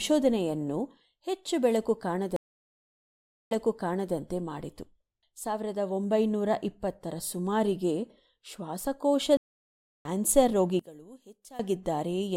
ಸಂಶೋಧನೆಯನ್ನು ಹೆಚ್ಚು ಬೆಳಕು ಕಾಣದಂತೆ ಮಾಡಿತು ಸಾವಿರದ ಒಂಬೈನೂರ ಇಪ್ಪತ್ತರ ಸುಮಾರಿಗೆ ಶ್ವಾಸಕೋಶದ ಕ್ಯಾನ್ಸರ್ ರೋಗಿಗಳು ಹೆಚ್ಚಾಗಿದ್ದಾರೆ